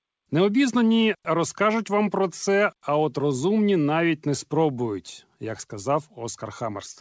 Необізнані розкажуть вам про це, а от розумні навіть не спробують, як сказав Оскар Хаммерстайн.